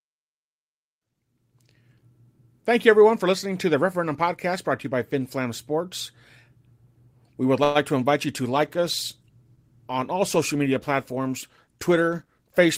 Thank you, everyone, for listening to the Ref Horrendumb Podcast brought to you by FinFlam Sports. We would like to invite you to like us on all social media platforms Twitter,